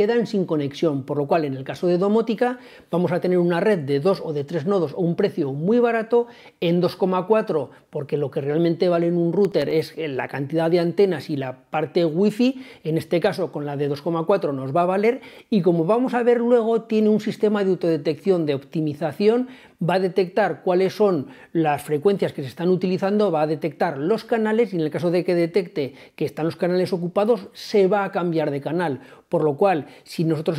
quedan sin conexión, por lo cual en el caso de domótica vamos a tener una red de 2 o de 3 nodos o un precio muy barato, en 2,4 porque lo que realmente vale en un router es la cantidad de antenas y la parte wifi, en este caso con la de 2,4 nos va a valer y como vamos a ver luego tiene un sistema de autodetección de optimización va a detectar cuáles son las frecuencias que se están utilizando, va a detectar los canales y en el caso de que detecte que están los canales ocupados, se va a cambiar de canal. Por lo cual, si nosotros